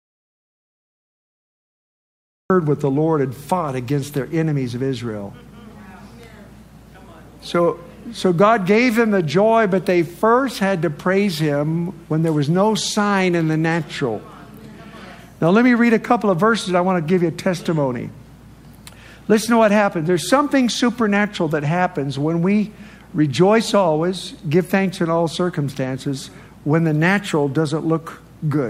kingdoms heard what the Lord had fought against their enemies of Israel. So, so God gave them the joy, but they first had to praise Him when there was no sign in the natural. Now, let me read a couple of verses. I want to give you a testimony. Listen to what happens. There's something supernatural that happens when we rejoice always, give thanks in all circumstances when the natural doesn't look good.